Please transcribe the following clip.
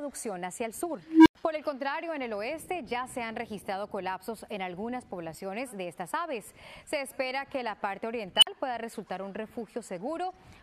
reproducción hacia el sur. Por el contrario, en el oeste ya se han registrado colapsos en algunas poblaciones de estas aves. Se espera que la parte oriental pueda resultar un refugio seguro